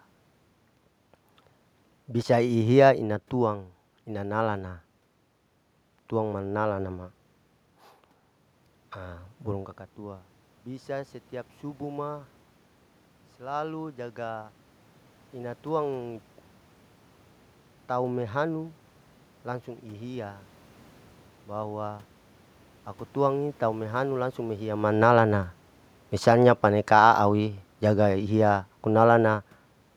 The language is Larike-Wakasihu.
bisa ihia ina tuang ina nalana tuang mannalanama, a'burung kaka tua bisa setiap subuh ma, slalu jaga ina tuang tau mehanu langsung ihia bahwa aku tuang'i tau mehanu langsung mihiya menalana, misalnya paneka a'aui jaga ihiya kunalana,